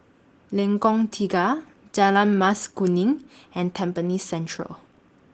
Lengkong Tiga Jalan Mas Kuning and Tampines Central